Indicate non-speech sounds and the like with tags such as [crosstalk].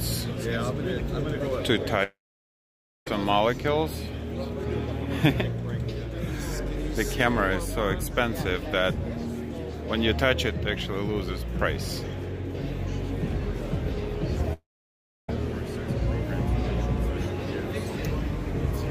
to touch some molecules. [laughs] the camera is so expensive that when you touch it, it actually loses price.